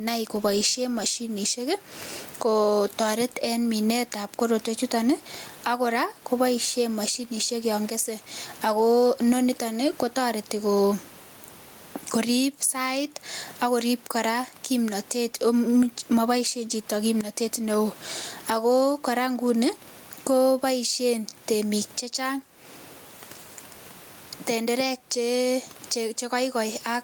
kobaishen mashinishek kotaret en Minet ab korotwek chuton akiraa kobaishen mashinishek Yan Kese akobinoniton kotareti korib sait akorib koraa kimnatet AK mabaishen Chito kimnatet neon akobkoraa nguni kobaishen temik chechang tenderek Che koikoi AK